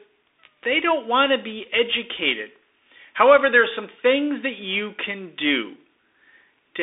they don't want to be educated. However, there are some things that you can do to